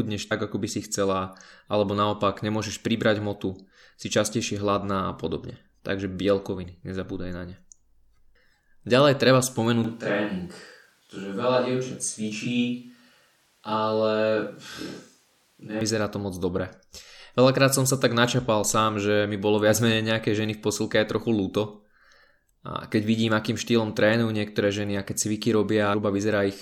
nechudneš tak, ako by si chcela, alebo naopak nemôžeš pribrať motu, si častejšie hladná a podobne. Takže bielkoviny, nezabúdaj na ne. Ďalej treba spomenúť tréning, pretože veľa dievčat cvičí, ale pff, nevyzerá to moc dobre. Veľakrát som sa tak načapal sám, že mi bolo viac menej nejaké ženy v posilke aj trochu lúto. A keď vidím, akým štýlom trénujú niektoré ženy, aké cviky robia, zhruba vyzerá ich